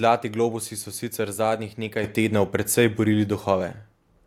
zlati globusi so sicer zadnjih nekaj tednov precej burili duhove.